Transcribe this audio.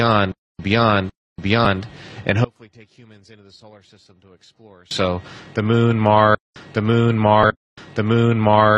beyond, beyond, beyond, and hopefully take humans into the solar system to explore. So the moon, Mars, the moon, Mars, the moon Mars,